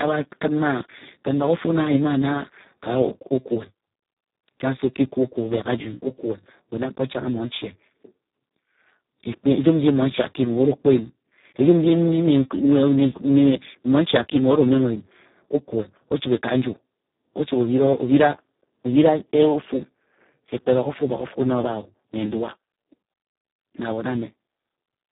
a bha kən m-a?baghe ofu na n yima nna-a?ka o kue chang se o ki kue o kue o bhek aju. we na kpo changhe mnon cho. ejum nji mmonche a ki yim we o ro kpo yim. o kue o chibhe ka nju. o bhira o bhira ofu se kpe baghe ofu na o bha o mme n dua. na a bhon ame.